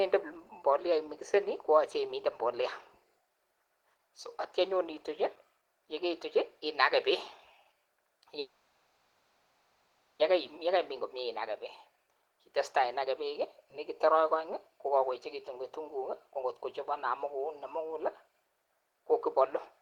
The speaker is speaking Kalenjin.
mbolea imikiseni koyoche iminde mbolea, so akitio inyon ituch yekeituch inake beek, yekeimin komnye inake beek, itesta inake beek nekiit orowek oeng ko kokoechekitun kitunguik ko ngot kochob namukul ko kibolu